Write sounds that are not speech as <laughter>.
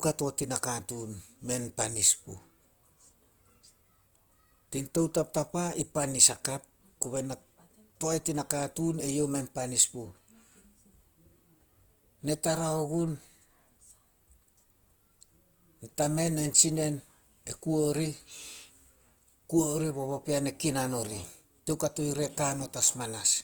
toukato tin nakatuun mei a panis puh. Tin toutaptapa i panis hakap, koba <unintelligible> toae tin nakatuun, eyouh mei a panis puh. Ne tara ogun o tamen, ain tsinen e kuo orih, kuo orih bao papean e kinan orih. Toukatoi re ka not as manas,